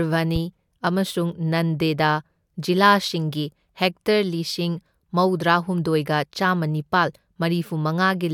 ꯄꯔꯚꯅꯤ ꯑꯃꯁꯨꯡ ꯅꯟꯗꯦꯗ ꯖꯤꯂꯥꯁꯤꯡꯒꯤ ꯍꯦꯛꯇꯔ ꯂꯤꯁꯤꯡ ꯃꯧꯗ꯭ꯔꯥꯍꯨꯝꯗꯣꯢꯒ ꯆꯥꯝꯃꯅꯤꯄꯥꯜ ꯃꯔꯤꯐꯨꯃꯉꯥꯒꯤ